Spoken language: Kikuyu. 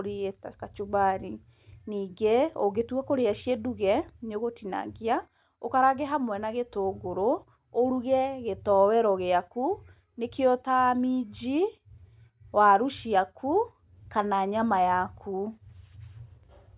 ũrĩe ta kachumbali. Ningĩ, ũngĩtua kũrĩa ciĩnduge, nĩ ugũtinangia , ũkarange hamwe na gĩtũngũrũ ũruge gĩtoero gĩaku, nĩkĩo ta minji, waru ciaku, kana nyama yaku.